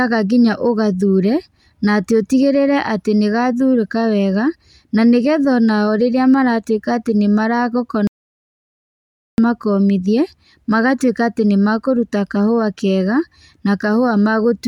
nginya ũgathure, na atĩ ũtigĩrĩre atĩ nĩ gathurĩka wega, na nĩgetha onao rĩrĩa maratuĩka atĩ nĩ maragakonora, makomithie, magatuĩka atĩ nĩ makũruta kahũa kega, na kahũa magũtuĩka